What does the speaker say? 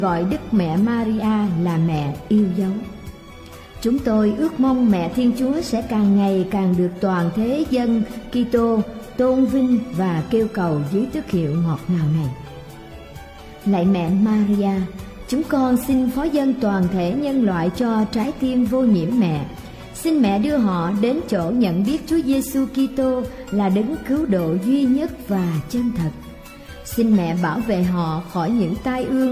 gọi Đức Mẹ Maria là mẹ yêu dấu. Chúng tôi ước mong Mẹ Thiên Chúa sẽ càng ngày càng được toàn thế dân Kitô tôn vinh và kêu cầu dưới tước hiệu ngọt ngào này. Lạy Mẹ Maria, chúng con xin phó dân toàn thể nhân loại cho trái tim vô nhiễm mẹ Xin mẹ đưa họ đến chỗ nhận biết Chúa Giêsu Kitô là đấng cứu độ duy nhất và chân thật. Xin mẹ bảo vệ họ khỏi những tai ương